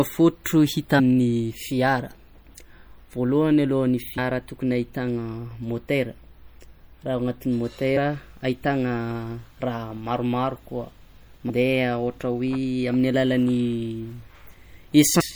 fôtotro hita amin'ny fiara vôlohany alaoha ny fiara tokony ahitagna moteur, ao agnatin'ny moteur a ahitagna raha maromaro koa mandaiha ohatra hoe amin'ny alalan'ny essence